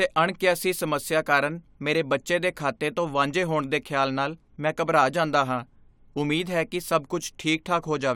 ਅਣਕਿਆਸੀ ਸਮੱਸਿਆ ਕਾਰਨ ਮੇਰੇ ਬੱਚੇ ਦੇ ਖਾਤੇ ਤੋਂ ਵਾਂਝੇ ਹੋਣ ਦੇ ਖਿਆਲ ਨਾਲ ਮੈਂ ਘਬਰਾ ਜਾਂਦਾ ਹਾਂ, ਉਮੀਦ ਹੈ ਕੀ ਸਭ ਕੁੱਝ ਠੀਕ ਠਾਕ ਹੋ